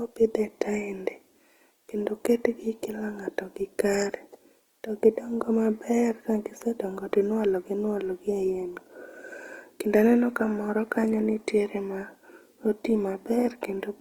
mopidh e taende kendo oketgi kila ng'ato gi kare. To gidongo maber ka gisedongo to inualogi inualogi e yien. Kendo aneno ka moro kanyo nitiere ma oti maber kendo